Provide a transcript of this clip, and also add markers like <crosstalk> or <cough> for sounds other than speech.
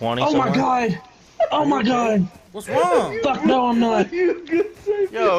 Twenty. Oh somewhere? my god! Oh my god! What's wrong? Fuck no, I'm not. <laughs> Yo,